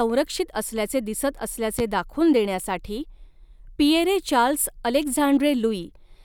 संरक्षित असल्याचे दिसत असल्याचे दाखवून देण्यासाठी, पिएरे चार्ल्स अलेक्झांड्रे लुई